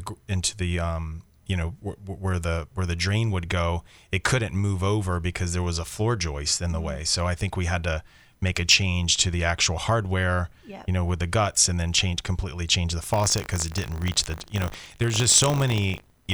into the um, you know wh- where the where the drain would go, it couldn't move over because there was a floor joist in the mm-hmm. way. So I think we had to make a change to the actual hardware, yep. you know, with the guts and then change completely change the faucet because it didn't reach the, you know, there's just so many, you